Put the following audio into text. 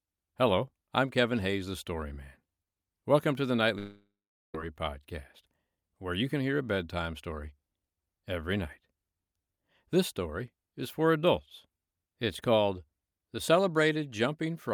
Hello, I'm Kevin Hayes, the Story Man. Welcome to the Nightly Story Podcast, where you can hear a bedtime story every night. This story is for adults. It's called The Celebrated Jumping